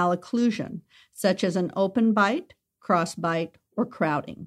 malocclusion, such as an open bite, crossbite, or crowding.